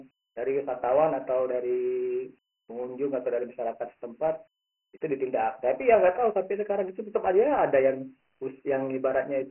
dari wisatawan atau dari pengunjung atau dari masyarakat setempat itu ditindak tapi ya nggak tahu sampai sekarang itu tetap aja ada yang us- yang ibaratnya